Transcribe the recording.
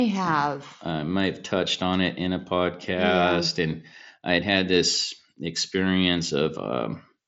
have. I might have touched on it in a podcast, yeah. and I had had this experience of, um,